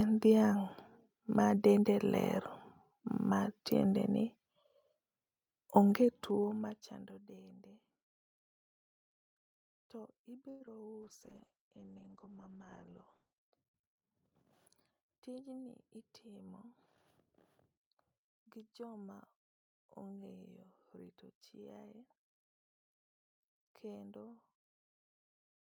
en dhiang' ma dende ler, matiende ni onge two machando dende, to ibiro use e nengo mamalo. Tijni itimo gi joma ongéyo rito chiae, kendo